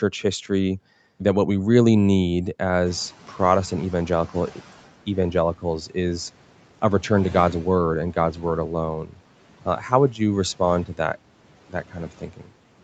church history that what we really need as Protestant evangelical evangelicals is a return to God's word and God's word alone. Uh, how would you respond to that that kind of thinking?